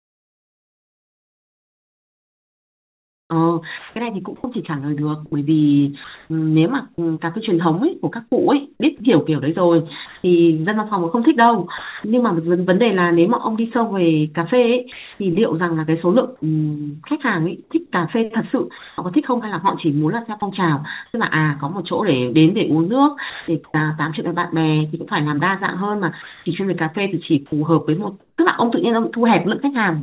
Ờ, cái này thì cũng không thể trả lời được bởi vì ừ, nếu mà ừ, cà phê truyền thống ấy, của các cụ ấy biết kiểu kiểu đấy rồi thì dân văn phòng cũng không thích đâu nhưng mà vấn vấn đề là nếu mà ông đi sâu về cà phê ấy, thì liệu rằng là cái số lượng ừ, khách hàng ấy thích cà phê thật sự họ có thích không hay là họ chỉ muốn là theo phong trào tức là à có một chỗ để đến để uống nước để tà- tám chuyện với bạn bè thì cũng phải làm đa dạng hơn mà chỉ chuyên về cà phê thì chỉ phù hợp với một tức là ông tự nhiên ông thu hẹp lượng khách hàng